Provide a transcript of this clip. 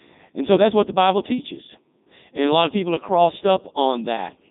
And so that's what the Bible teaches. And a lot of people are crossed up on that.